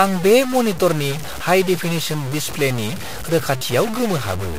आं बे मनिटरनि हाइ-डेफिनेशन डिसप्लेनि रोखाथियाव गोमोहाबो!